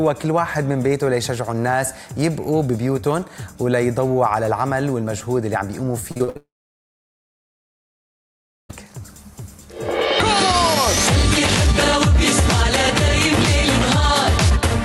كل واحد من بيته ليشجعوا الناس يبقوا ببيوتهم وليضووا على العمل والمجهود اللي عم بيقوموا فيه خليك